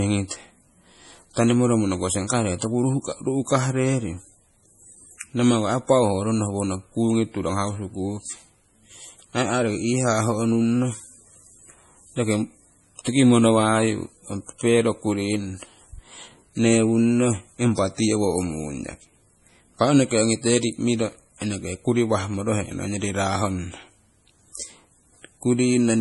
tanimoromo nokosing akai ree toku ruhkarering? Namaku pau ho rono howonoki kuungi turong hausikukiki. Nii aii roki iihaa ho'nunno roki tiki monowayu pero kuringno neewunno impah tii owo ummung yaki. Impa ho eneke ongite miro enekeko kuriwahmorohenong ongyori raa honna, kuringno